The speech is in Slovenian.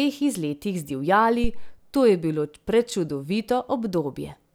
teh izletih zdivjali, to je bilo prečudovito obdobje!